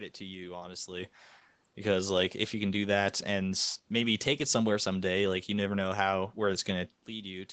to you, honestly. Because like if you can do that and maybe take it somewhere someday, like you never know how where it's gonna lead you